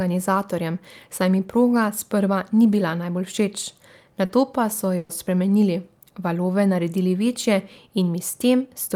organizatorjem, saj mi proga sprva ni bila najbolj všeč, nato pa so jo spremenili, valove naredili večje in mi s tem